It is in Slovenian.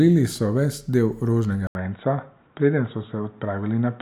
Zmolili so ves del rožnega venca, preden so se odpravili